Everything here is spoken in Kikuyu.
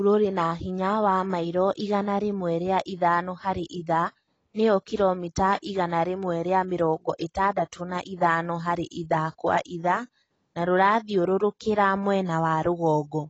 rũrĩ na hinya wa mairo igana rĩmwe rĩa ithano harĩ ithaa nĩyo kiromita igana rĩmwe rĩa mĩrongo ĩtandatũ na ithano harĩ ithaa kwa ithaa na rũrathiũrũrũkĩra mwena wa rũgongo.